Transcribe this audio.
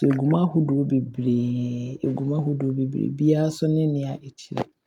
ɛgu mu ahodoɔ beberee, ɛgu mu ahodoɔ beberee na ebiaa nso ne nea ɛkyerɛ.